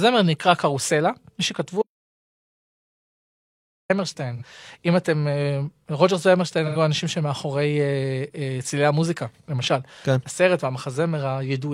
מחזמר נקרא קרוסלה. מי שכתבו המרשטיין. אם אתם... אה, רוג'רס והמרשטיין היו האנשים שמאחורי אה, אה, צלילי המוזיקה, למשל. כן. הסרט והמחזמר הידועים.